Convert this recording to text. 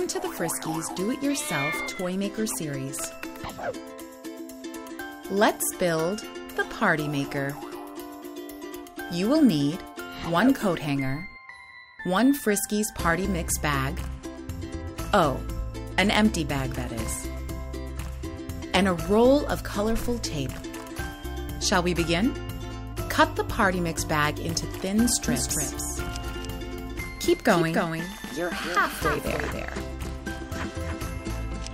to the Friskies Do It Yourself Toy Maker Series. Let's build the Party Maker. You will need one coat hanger, one Friskies Party Mix bag, oh, an empty bag that is, and a roll of colorful tape. Shall we begin? Cut the party mix bag into thin strips. Keep going you're halfway there.